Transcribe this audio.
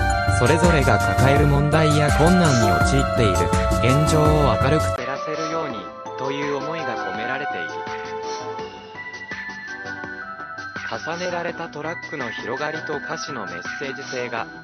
はそれぞれが抱える問題や困難に陥っている現状を明るく照らせるようにという思いが込められている重ねられたトラックの広がりと歌詞のメッセージ性が